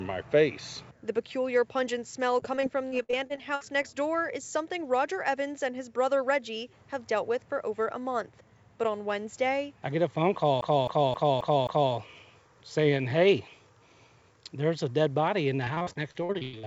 my face. The peculiar pungent smell coming from the abandoned house next door is something Roger Evans and his brother Reggie have dealt with for over a month. But on Wednesday, I get a phone call saying, hey, there's a dead body in the house next door to you